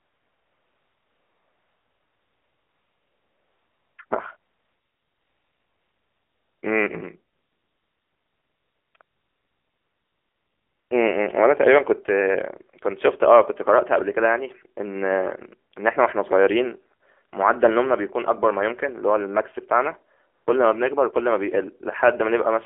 مم. امم وانا تقريبا كنت كنت شفت اه كنت قرأت قبل كده يعني ان ان احنا واحنا صغيرين معدل نومنا بيكون اكبر ما يمكن اللي هو الماكس بتاعنا كل ما بنكبر كل ما بيقل لحد ما نبقى